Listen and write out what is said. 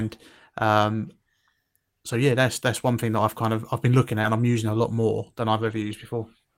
Um, so yeah, that's that's one thing that I've kind of I've been looking at and I'm using a lot more than I've ever used before.